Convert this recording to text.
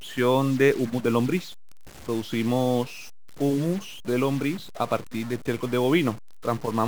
producción de humus de lombriz. Producimos humus de lombriz a partir de estiércol de bovino. Transformamos